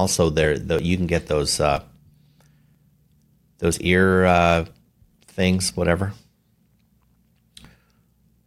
also there the, you can get those uh, those ear uh, things, whatever.